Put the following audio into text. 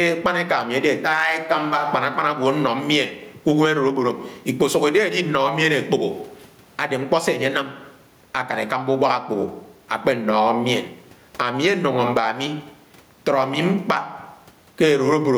álipánéká ami adé atã àkpàn ákpãn agwo ámo ñyién ke úwém àlólóabád am̃i. Ikpúsúk idẽ aliññọhọ́ nyien ákpóhó, adẽ nkpo se anye aném adẽ àkámá únwãk ákpõhó akpeñọ́họ̃. Ámi nuñgoõ mbámí tọ́rọ́ ámi m̃kpá ke álóloãbád